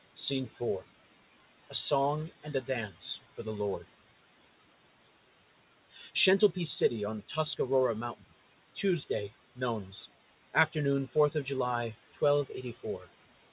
Scene 4 A Song and a Dance for the Lord. Chantepie City on Tuscarora Mountain, Tuesday, Nones. Afternoon, 4th of July, 1284,